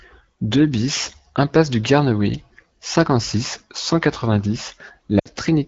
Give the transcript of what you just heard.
deux BIS impasse du Guernehué, cinquante-six, cent quatre-vingt-dix, La